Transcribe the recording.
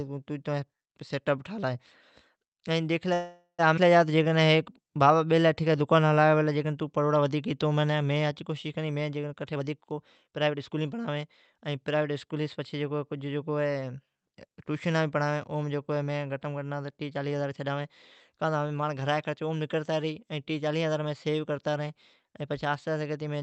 این ٹھالی ھی۔ ھمیں ڈیکھلی جا بابا دکانام بیلا ھی۔ دکان ھلاوی پلا۔ میں ھچ کوشش کریں۔ پراویٹ اسکولیم پڑنھاوی۔ اسکولی پچھی کج ٹوشنا پڑنھاوی اوم گھٹ مین گھٹ ٹیھ چالیھ ھزار چڈاوین۔ کان تو مانجی گھراں خرچ نکرتا رھی۔ ایں ٹیھ چالیھ ھزار بچاتا رھیں۔ آھستی